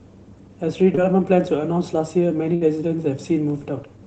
as redevelopment plans were announced last year many residents have since moved out